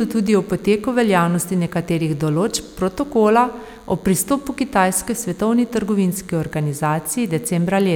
tudi o poteku veljavnosti nekaterih določb protokola o pristopu Kitajske Svetovni trgovinski organizaciji decembra